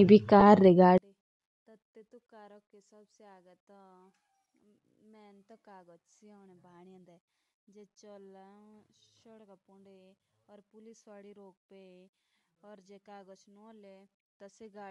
ईबी कार रई गाड़ी तो सबसे पोहिले तेतु गड़िया के कागच चेयी होन प्योर जे चलाला हौं सोडका पुंडा या पुलिस वाले चेई रोका अर कागच नू होल प्योर